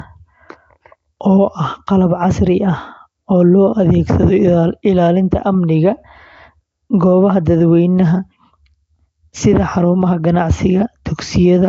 oo ah qalab casri ah oo loo adeegsado ilaalinta amniga goobaha dadweynaha sida xarumaha ganacsiga, dugsiyada,